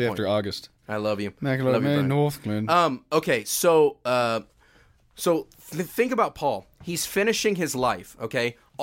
Good after August. I love you. I Love you, Northman. Um, okay, so uh, so th- think about Paul. He's finishing his life, okay?